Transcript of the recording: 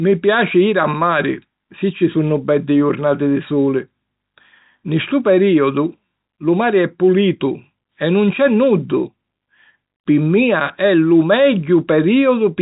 mi piaci jiri a mari, si ci sunnu beddi jurnati di suli. Nni stu perìodu, lu mari è pulitu e nun c'è nuddu. Pi mia è lu megghiu perìodu pi